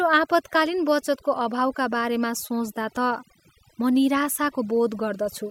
आपतकालीन बचतको अभावका बारेमा सोच्दा त म निराशाको बोध गर्दछु।